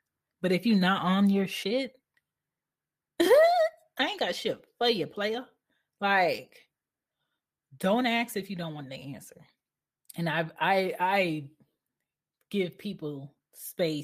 But if you not on your shit, I ain't got shit for you, player. Like, don't ask if you don't want the answer. And I I I give people space